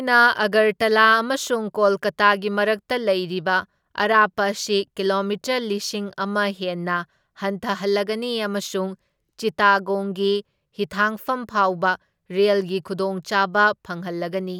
ꯃꯁꯤꯅ ꯑꯒꯔꯇꯂꯥ ꯑꯃꯁꯨꯡ ꯀꯣꯜꯀꯥꯇꯥꯒꯤ ꯃꯔꯛꯇ ꯂꯩꯔꯤꯕ ꯑꯔꯥꯞꯄ ꯑꯁꯤ ꯀꯤꯂꯣꯃꯤꯇꯔ ꯂꯤꯁꯤꯡ ꯑꯃ ꯍꯦꯟꯅ ꯍꯟꯊꯍꯜꯂꯒꯅꯤ ꯑꯃꯁꯨꯡ ꯆꯤꯠꯇꯥꯒꯣꯡꯒꯤ ꯍꯤꯊꯥꯡꯐꯝ ꯐꯥꯎꯕ ꯔꯦꯜꯒꯤ ꯈꯨꯗꯣꯡꯆꯥꯕ ꯐꯪꯍꯜꯂꯒꯅꯤ꯫